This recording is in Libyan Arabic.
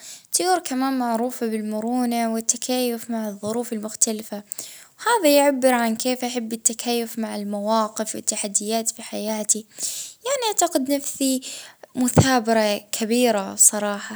ديما